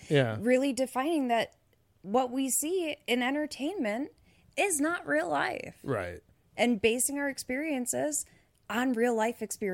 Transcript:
Yeah. Really defining that what we see in entertainment is not real life. Right. And basing our experiences on real life